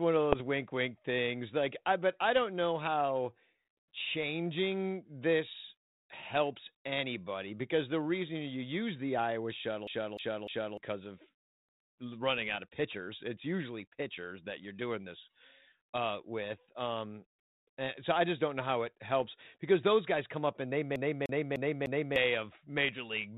one of those wink wink things. Like I but I don't know how changing this helps anybody because the reason you use the Iowa shuttle because of running out of pitchers. It's usually pitchers that you're doing this uh, with. Um, eh, so I just don't know how it helps because those guys come up and they make day of major league